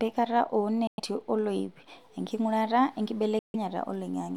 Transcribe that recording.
Empikata oo neeti oloip, enking'urata enkibelekenyata oloing'ang'e.